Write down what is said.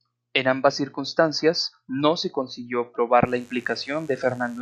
En ambas circunstancias, no se consiguió probar la implicación de Fernando